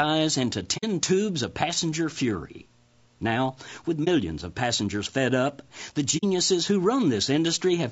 skies into tin tubes of passenger fury. Now, with millions of passengers fed up, the geniuses who run this industry have